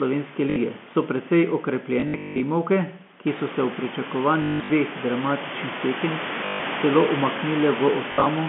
slovenske lige, so precej okrepljene krimovke, ki so se v pričakovanju dveh dramatičnih tekem celo umaknile v osamo,